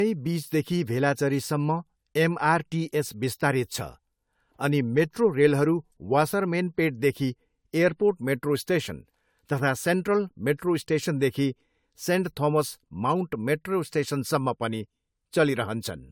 बिचदेखि भेलाचेरीसम्म एमआरटिएस विस्तारित छ अनि मेट्रो रेलहरू वासरमेनपेटदेखि एयरपोर्ट मेट्रो स्टेसन तथा सेन्ट्रल मेट्रो स्टेसनदेखि सेन्ट थोमस माउन्ट मेट्रो स्टेसनसम्म पनि चलिरहन्छन्।